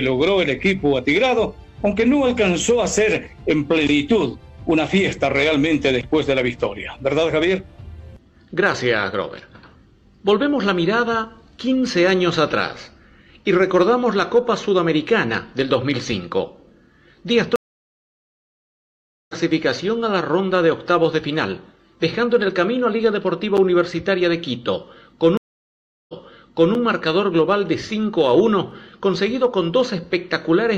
logró el equipo atigrado, aunque no alcanzó a ser en plenitud una fiesta realmente después de la victoria. ¿Verdad, Javier? Gracias, Grover. Volvemos la mirada 15 años atrás y recordamos la Copa Sudamericana del 2005. Díaz clasificación a la ronda de octavos de final, dejando en el camino a Liga Deportiva Universitaria de Quito, con un marcador global de 5 a 1, conseguido con dos espectaculares